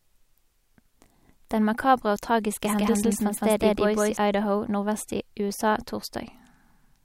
Den makabre og tragiske hendelsen fant sted i Boise i Idaho, nordvest i USA, torsdag.